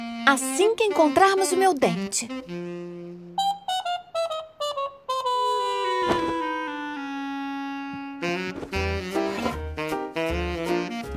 assim que encontrarmos o meu dente.